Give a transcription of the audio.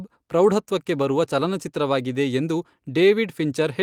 ಪ್ರೌಢತ್ವಕ್ಕೆ ಬರುವ ಚಲನಚಿತ್ರವಾಗಿದೆ ಎಂದು ಡೇವಿಡ್ ಫ಼ಿಂಚರ್